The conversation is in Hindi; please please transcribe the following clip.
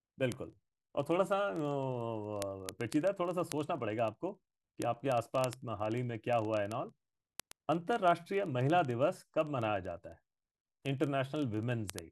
बिल्कुल और थोड़ा सा अ, पेचीदा थोड़ा सा सोचना पड़ेगा आपको कि आपके आसपास में हाल ही में क्या हुआ है नॉल अंतर्राष्ट्रीय महिला दिवस कब मनाया जाता है इंटरनेशनल वुमेन्स डे